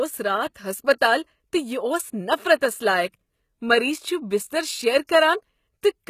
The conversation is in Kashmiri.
گوس راتھ ہسپتال تہٕ یہ اوس نفرتس لایق۔ مریض چھ بستر شییر کران تہٕ